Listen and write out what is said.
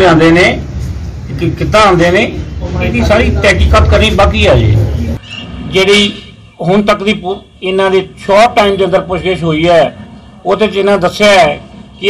ਲਿਆਂਦੇ ਨੇ ਕਿ ਕਿੱਥਾਂ ਆਉਂਦੇ ਨੇ ਇਹਦੀ ਸਾਰੀ ਤਹਿਕੀਕਤ ਕਰਨੀ ਬਾਕੀ ਆ ਜੀ ਜਿਹੜੀ ਹੁਣ ਤੱਕ ਦੀ ਇਹਨਾਂ ਦੇ ਸ਼ਾਰਟ ਟਾਈਮ ਦੇ ਅੰਦਰ ਪੁੱਛਗਿਛ ਹੋਈ ਹੈ ਉਹਦੇ ਚ ਇਹਨਾਂ ਦੱਸਿਆ ਹੈ ਕਿ